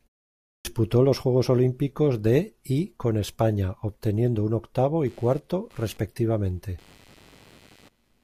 Disputó los Juegos Olímpicos de y con España, obteniendo un octavo y cuarto, respectivamente.